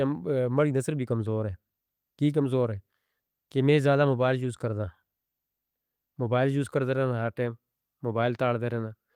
مری نظر بھی کمزور ہے کیا کمزور ہے کہ میں زیادہ موبائل یوز کرتا ہوں موبائل یوز کرتا رہنا ہار ٹائم موبائل تاڑتے رہنا